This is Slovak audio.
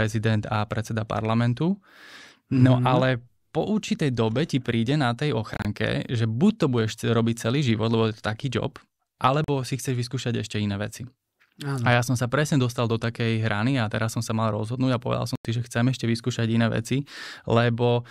prezident a predseda parlamentu. No mm. ale po určitej dobe ti príde na tej ochránke, že buď to budeš robiť celý život, lebo je to taký job, alebo si chceš vyskúšať ešte iné veci. Áno. A ja som sa presne dostal do takej hrany a teraz som sa mal rozhodnúť a povedal som si, že chcem ešte vyskúšať iné veci, lebo